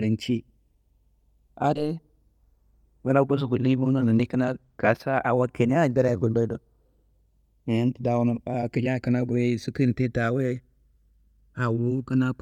nji a ye ngila kossu gulliyi bowo nondi kina kasa awo kilea dero gulloyi dowo, nondi da wuno a kilea kina goyu sukari te ta wayi awo kina